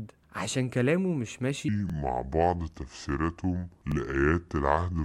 عشان كلامه مش ماشي مع بعض تفسيراتهم لآيات العهد